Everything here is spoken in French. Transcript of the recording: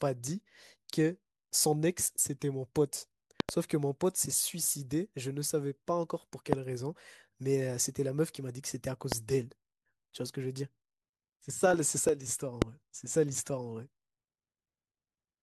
pas dit que son ex c'était mon pote. Sauf que mon pote s'est suicidé. Je ne savais pas encore pour quelle raison, mais euh, c'était la meuf qui m'a dit que c'était à cause d'elle. Tu vois ce que je veux dire? C'est ça, le- c'est ça l'histoire en vrai. C'est ça l'histoire en vrai.